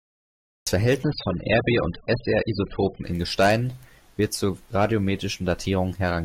Verhältnis von Rb- und Sr-Isotopen in Gesteinen wird zur radiometrischen Datierung